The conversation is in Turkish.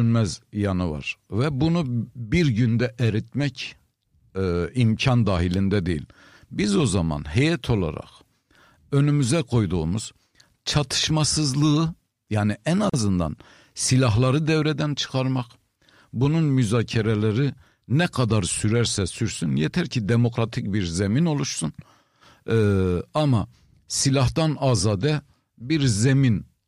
görünmez yanı var. Ve bunu bir günde eritmek e, imkan dahilinde değil. Biz o zaman heyet olarak önümüze koyduğumuz çatışmasızlığı yani en azından silahları devreden çıkarmak, bunun müzakereleri ne kadar sürerse sürsün yeter ki demokratik bir zemin oluşsun. Ee, ama silahtan azade bir zemin